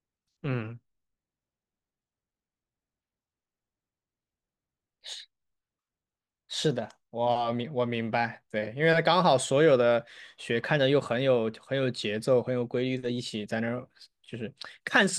嗯。是的，我明我明白，对，因为它刚好所有的雪看着又很有很有节奏、很有规律的，一起在那儿，就是看似